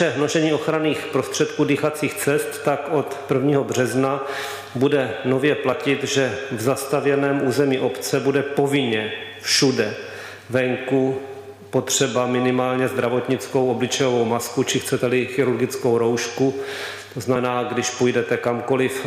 nošení ochranných prostředků dýchacích cest, tak od 1. března bude nově platit, že v zastavěném území obce bude povinně všude. Venku potřeba minimálně zdravotnickou obličejovou masku, či chcete-li chirurgickou roušku. To znamená, když půjdete kamkoliv